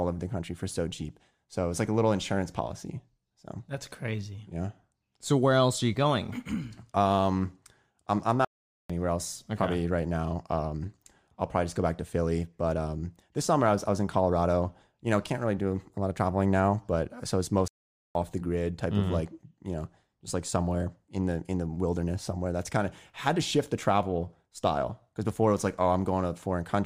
over the country for so cheap. So it's like a little insurance policy. So that's crazy. Yeah. So where else are you going? um, I'm I'm not anywhere else okay. probably right now. Um, I'll probably just go back to Philly. But um, this summer I was I was in Colorado. You know, can't really do a lot of traveling now, but so it's mostly off the grid type mm. of mm-hmm. like you know just like somewhere in the in the wilderness somewhere. That's kind of had to shift the travel style because before it was like oh I'm going to a foreign